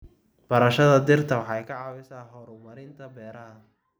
Barashada dhirta waxay ka caawisaa horumarinta beeraha.